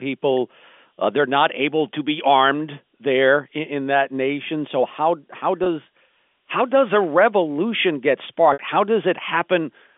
people, uh, they're not able to be armed there in, in, that nation. So how how does how does a revolution get sparked? How does it happen